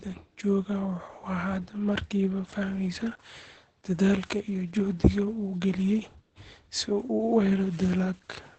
jogo wuxuu aad markiwa baraneysa dadhalka iyo juhdiga u galiye si u uhelo dalag